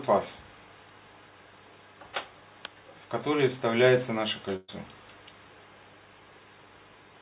паз, в который вставляется наше кольцо.